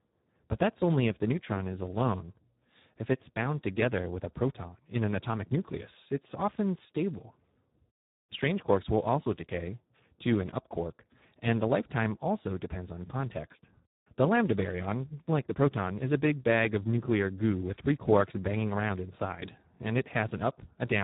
But that's only if the neutron is alone. If it's bound together with a proton in an atomic nucleus, it's often stable. Strange quarks will also decay to an up quark, and the lifetime also depends on context. The lambda baryon, like the proton, is a big bag of nuclear goo with three quarks banging around inside, and it has an up, a down,